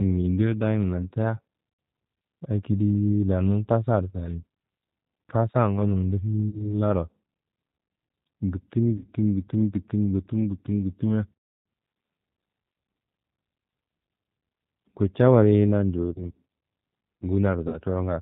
yidiro dangimi nantia akediyi lanum tasaro tanimi. Tasan gonum ngillaro gutimi gutimi gutimi gutimi gutimi gutimi gutimi gutimia kutca woliyina njorimi, nguwullaro coronga